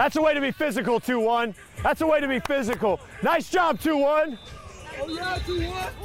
That's a way to be physical, 2-1. That's a way to be physical. Nice job, 2-1. Oh, yeah, 2-1.